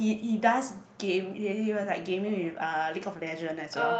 he he does game he he was like gaming with uh League of Legend as well